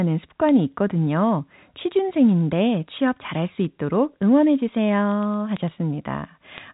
습관이 있거든요. 취준생인데 취업 잘할 수 있도록 응원해주세요. 하셨습니다.